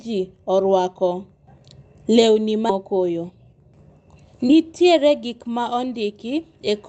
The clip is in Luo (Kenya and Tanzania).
jii orwako lewni koyo .Nitiere gik ma ondiki e